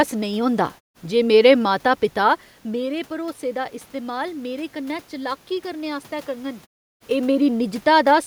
नेईं होंदा जे मेरे माता पिता मेरे भरोसे दा इस्तेमाल मेरे कन्नै चलाकी करने आस्तै करङन। एह् मेरी निजता दा